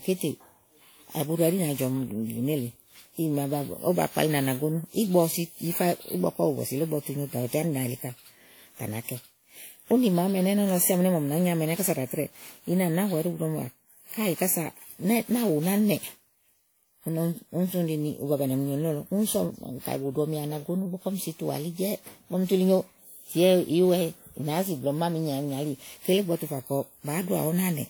gàke tè ɛ̀buɖò ɛɖí nàojɔ̀m blu nélèe kí màa ówó ba kpalí ní anagónú ígbɔ ɔ si yifa igbɔ kɔ wò bɔ̀sì wulétè à ná tú ánìna li ka ànàákɛ. Ani màámi ɛnɛ́ lɔ si àmi ɛnɛ́ màa ɔm nɛ̀ányi ami ɛnɛ́ kása ɖàa trɛ́ɛ̀ ina nì náàwù ɛɖi bu ɖuɔm kása nɛ̀ náàwu ná nɛ̀ úni sú ún ɖini ubabani ɔm nyo li nɔ́lɔ, ún sú ɔm kàyi bùɖuɔmanago ígbɔ ɔm si tuà li jɛ́, ígbɔ ɔm tu li nyo tèyá ìí wɛ, ì nàá zì blèe ni mám ìnya liì Kele igbɔ ɔ tu fà kɔ, bàá ɖuà ú nà nɛ̀,